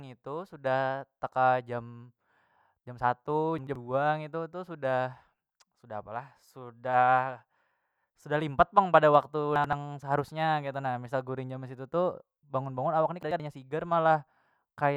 nang itu sudah taka jam satu jam dua ngitu tu sudah sudah sudah limbat pang pada waktu nang saharusnya ngitu na misal guring jam seitu tu bangun- bangun awak ni kada nya sigar malah kaya